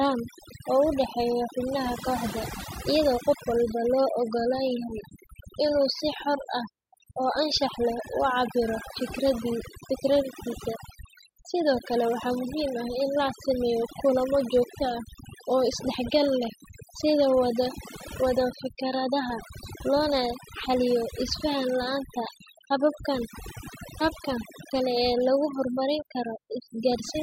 u dhexeeya xubnaha kooxda, iyadoo qof walba loo oggol yahay inuu si xor ah oo anshax leh u cabbiro fikirkiisa. Sidoo kale, waxaa muhiim ah in la sameeyo kulamo joogto ah oo is-dhexgal leh si loo wadaago fikradaha, loona xalliyo is-faham la’aanta. Hababka kale ee lagu horumarin karo isgaarsiinta